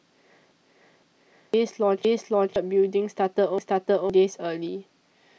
the queue for today's launch at Orchard Building started almost three days early